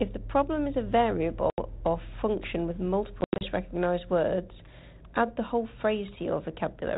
If the problem is a variable or function with multiple misrecognized words, add the whole phrase to your vocabulary.